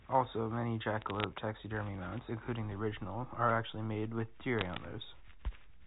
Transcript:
Also, many jackalope taxidermy mounts, including the original, are actually made with deer antlers.